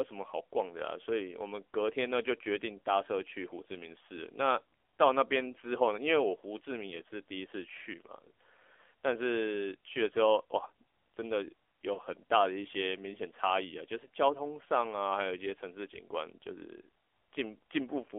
什么好逛的啊。所以我们隔天呢就决定搭车去胡志明市。那到那边之后呢，因为我胡志明也是第一次去嘛，但是去了之后哇，真的有很大的一些明显差异啊，就是交通上啊，还有一些城市景观，就是。进进步幅